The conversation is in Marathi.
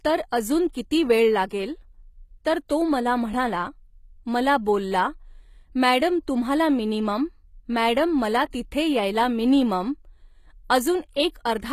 तर अजून किती वेळ लागेल, तर तो मला म्हणाला, मला बोलला, मॅडम तुम्हाला मिनिमम, मॅडम मला तिथे यायला मिनिमम, अजून एक अर्धा